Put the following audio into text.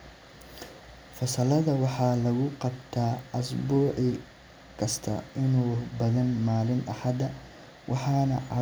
waxaa lagu qabtaa malinta